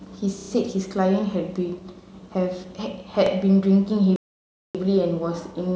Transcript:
he said his client had been have had been drinking heavily and was